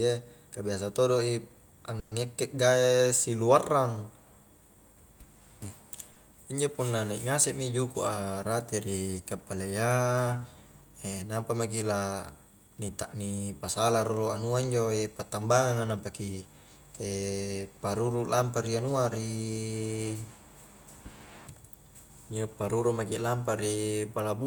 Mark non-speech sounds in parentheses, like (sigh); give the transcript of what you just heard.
riek ka biasa todo' i a'ngekke gae si luarrang injo punna na ngasek mi juku' a rate ri kappalayya (hesitation) nampa maki (unintelligible) ni pasala rolo anua injo (hesitation) pattambangang a nampa ki (hesitation) paruru lampa ri anua (hesitation) apparuru maki lampa ri